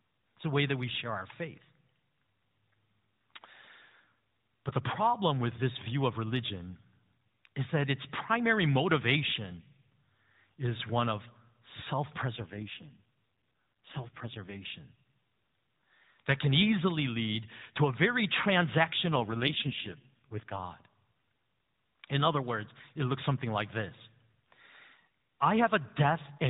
It's a way that we share our faith. But the problem with this view of religion is that its primary motivation is one of self preservation. Self preservation. That can easily lead to a very transactional relationship with God. In other words, it looks something like this I have a death and